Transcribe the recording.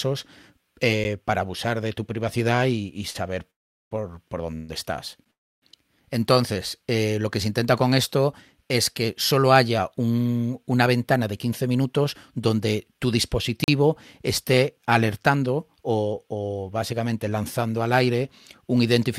eh, para abusar de tu privacidad y, saber por, dónde estás. Entonces, eh, lo que se intenta con esto es que solo haya una ventana de 15 minutos donde tu dispositivo esté alertando o, básicamente lanzando al aire un